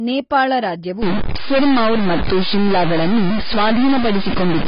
ನೇಪಾಳ ರಾಜ್ಯವು ಸಿರ್ಮೌರ್ ಮತ್ತು ಶಿಮ್ಲಾಗಳನ್ನು ಸ್ವಾಧೀನಪಡಿಸಿಕೊಂಡಿತು.